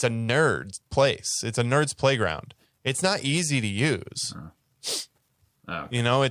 a nerd's place. It's a nerd's playground. It's not easy to use. Uh, okay. You know,